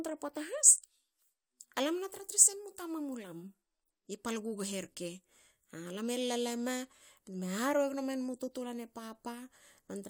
tra pota has alam na tra tra senmu tamamulam i pal gughe rke. Alam e lala ma teme haharwui gno menma tutuluar papa non tra